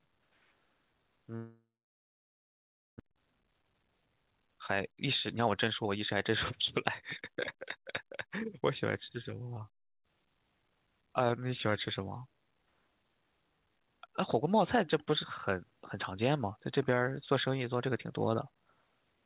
还一时，你让我真说，我一时还真说不出来。我喜欢吃什么啊？啊，你喜欢吃什么？啊，火锅冒菜这不是很很常见吗？在这边儿做生意做这个挺多的